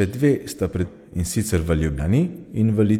dve sta in sicer v Ljubljani in v